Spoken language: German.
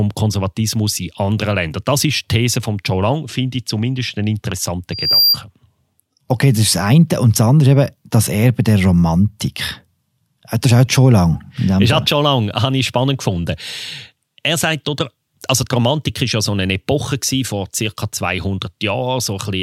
Konservatismus in anderen Ländern. Das ist die These von Joe Lang, finde ich zumindest einen interessanten Gedanken. Okay, das ist das eine. Und das andere eben das Erbe der Romantik. Äh, das ist auch schon lang. Das Ist auch schon lang, habe ich spannend gefunden. Er sagt, oder, also die Romantik war ja so eine Epoche gewesen, vor ca. 200 Jahren, so ein bisschen